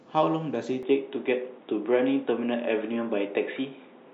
How Long Does IT Take to get to Brani Terminal Avenue By Taxi